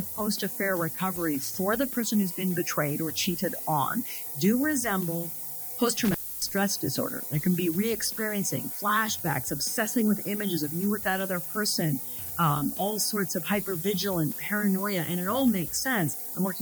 of post affair recovery for the person who's been betrayed or cheated on do resemble post stress disorder. There can be re experiencing flashbacks, obsessing with images of you with that other person, um, all sorts of hypervigilant paranoia, and it all makes sense. I'm working